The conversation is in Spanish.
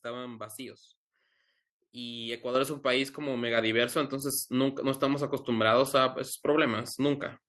estaban vacíos. Y Ecuador es un país como megadiverso, entonces nunca, no estamos acostumbrados a esos problemas, nunca.